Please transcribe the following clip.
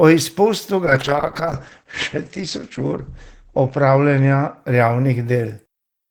Po izpustu ga čaka še tisoč ur opravljanja javnih del.